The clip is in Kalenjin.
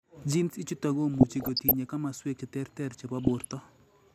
Genes ichutok komuchi kotinye komaswek cheterter chebo borto